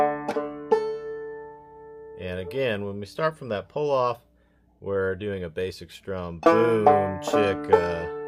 And again, when we start from that pull off, we're doing a basic strum. Boom, chicka.